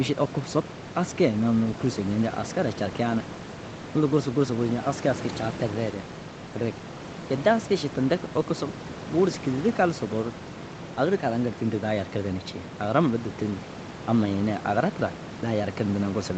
mîšil oko sop aski ai ini ai kûrsa geentigaa aska ara karkigaa na unnu gursu gursu buru ñeŋ. Aski aski caa ter reere rig. Gedde aski ši tinda oko sop gursu kîdirde kal soboor agir kalan ru tîndir daa yarkirde na cii. Agira mura dûtur ni amma ini ai agira tira. Daa yarkir ni na gursa